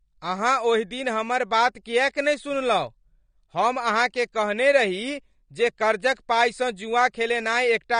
अहाँ ओहि दिन हमर बात किएक नहि सुनलहुँ? हम अहाँकेँ कहने रही जे कर्जक पाइसँ जुआ खेलेनाइ एकटा